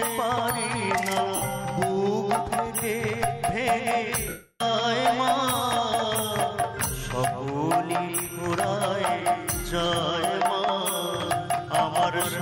জয় মা সকলি পুরায় জয় মা আমার